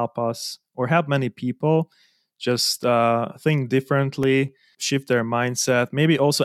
us or help many people just uh, think differently, shift their mindset, maybe also